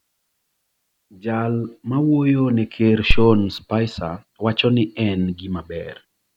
jal mawuoyone ker Sean Spicer, wacho ni ne en gimaber